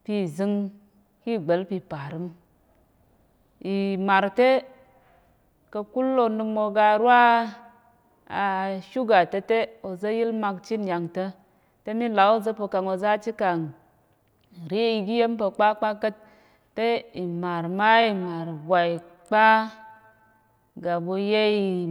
pizing kigbal piparim imar te kakul onim ugarwa ashuga ta̱te oza̱ yil mak chit yangta̱ temi la oza pa̱ kang oza chikan nri giyem pa kpa- kpa ka̱t te imar ma imar bwai kpa gaɓuye